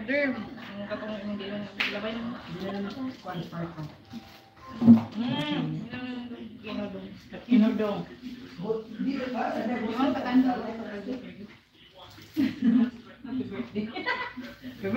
katong hindi lang labay lang. Hindi na naman kuwan part ko. Mm. Kinudong. Kinudong. Ang patanda. Happy